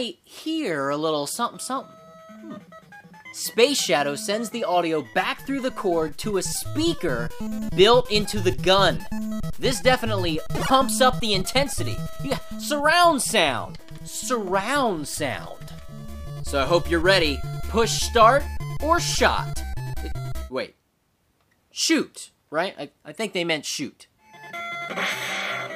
hear a little something something. Hmm. Space Shadow sends the audio back through the cord to a speaker built into the gun. This definitely pumps up the intensity. Yeah, surround sound. Surround sound. So I hope you're ready. Push start or shot. Wait. Shoot right? I, I think they meant shoot.